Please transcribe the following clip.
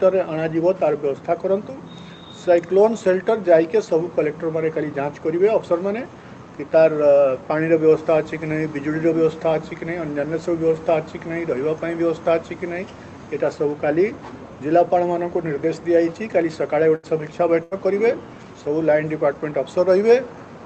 अणाव तार व्यवस्था करूँ सैक्लोन सेल्टर जाके सब कलेक्टर मैंने खाली जांच करेंगे अफसर मैंने कि तार पानी व्यवस्था अच्छे कि नहीं बिजुड़ी व्यवस्था अच्छी कि नहीं अन्न्य सब व्यवस्था अच्छे कि नहीं रही व्यवस्था अच्छी कि नहीं यहाँ सब का जिलापाल को निर्देश दिखाई कल सका गोटे समीक्षा बैठक करेंगे सब लाइन डिपार्टमेंट अफसर रेपर